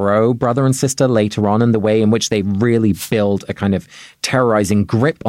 Caro brother and sister later on and the way in which they really build a kind of terrorizing grip